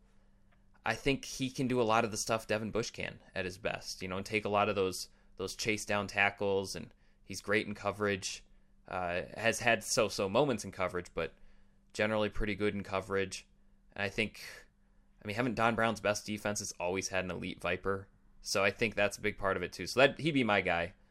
I think he can do a lot of the stuff Devin Bush can at his best, you know, and take a lot of those those chase down tackles, and he's great in coverage. Uh, has had so so moments in coverage, but generally pretty good in coverage. And I think, I mean, haven't Don Brown's best defense has always had an elite Viper, so I think that's a big part of it too. So that he'd be my guy.